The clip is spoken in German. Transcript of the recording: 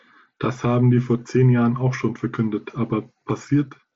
Das haben die vor zehn Jahren auch schon verkündet, aber passiert